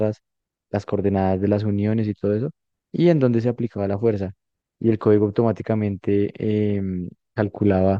las coordenadas de las uniones y todo eso, y en dónde se aplicaba la fuerza. Y el código automáticamente em, calculaba